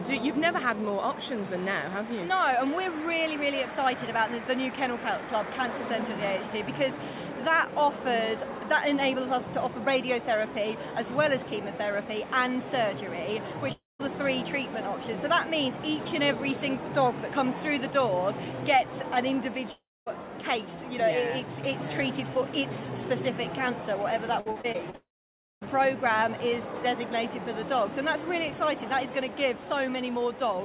do you've never had more options than now have you no and we're really really excited about the, the new kennel club cancer centre at the aht because that offers that enables us to offer radiotherapy as well as chemotherapy and surgery, which the three treatment options. So that means each and every single dog that comes through the door gets an individual case. You know, yeah. it's it's treated for its specific cancer, whatever that will be. program is designated for the dogs, and that's really exciting. That is going to give so many more dogs